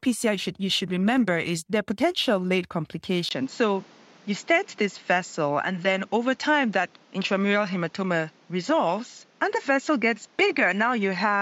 PCI you should, you should remember is the potential late complications. So you stent this vessel, and then over time, that intramural hematoma resolves and the vessel gets bigger. Now you have